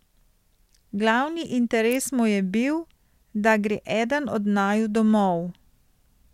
Glavni interes mu je bil, da gre eden od naju domov.